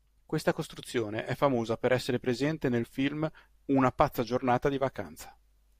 Questa costruzione è famosa per essere presente nel film Una pazza giornata di vacanza.